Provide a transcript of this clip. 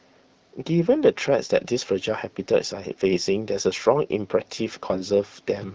given the threats that these fragile habitats are facing there is a strong imperative conserve them